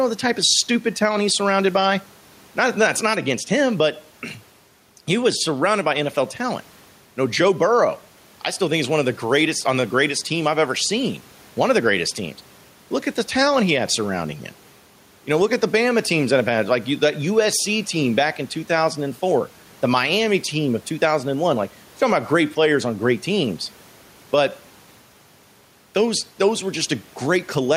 know, the type of stupid talent he's surrounded by. Not that's not against him, but he was surrounded by NFL talent. You know, Joe Burrow I still think he's one of the greatest on the greatest team I've ever seen. One of the greatest teams. Look at the talent he had surrounding him. You know, look at the Bama teams that have had, like that USC team back in 2004, the Miami team of 2001. Like, you're talking about great players on great teams, but those those were just a great